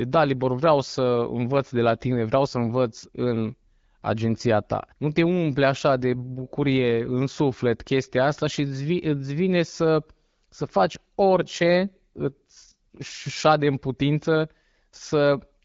Dalibor, vreau să învăț de la tine, vreau să învăț în agenția ta. Nu te umple așa de bucurie în suflet chestia asta și îți, vi, îți vine să, să faci orice îți șade în putință să